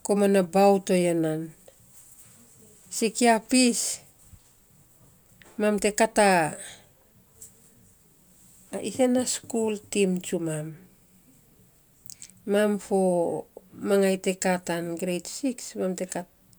koman a bau toya nan. Sikia pis, mam te kat a a isen a skul tim tsunam. Mam fo mangai te kaa tan greit six ma te kat